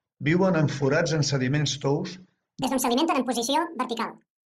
Viuen en forats en sediments tous des d'on s'alimenten en posició vertical.